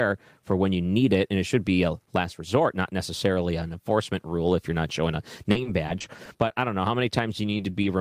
there for when you need it, and it should be a last resort, not necessarily an enforcement rule if you're not showing a name badge. But I don't know how many times you need to be